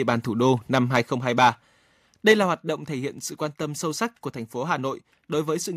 bàn thủ đô năm 2023. Đây là hoạt động thể hiện sự quan tâm sâu sắc của thành phố Hà Nội đối với sự